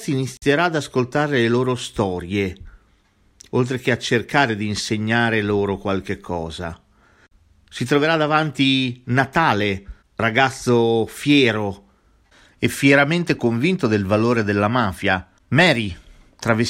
inizierà ad ascoltare le loro storie, oltre che a cercare di insegnare loro qualche cosa. Si troverà davanti Natale, ragazzo fiero e fieramente convinto del valore della mafia, Mary,